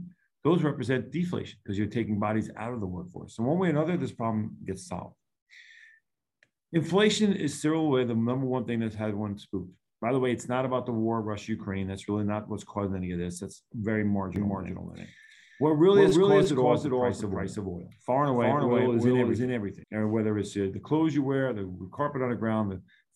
Those represent deflation because you're taking bodies out of the workforce. So one way or another, this problem gets solved. Inflation is still the number one thing that's had one spooked. By the way, it's not about the war, Russia, Ukraine. That's really not what's causing any of this. That's very marginal in it. What really has caused it all is the price of oil. Far and away, oil is in everything and whether it's uh, the clothes you wear, the carpet on the ground, the